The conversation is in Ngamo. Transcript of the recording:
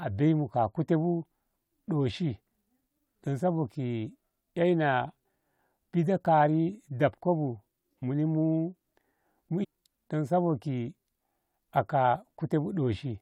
abei mu ka kute bu ɗoshi don sabok eina dida kari dafko bu muni mu don sabok aka kute bu ɗoshi